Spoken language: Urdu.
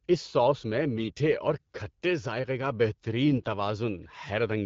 اس سوس میں میٹھے اور کھٹے ذائقے کا بہترین توازن حیرت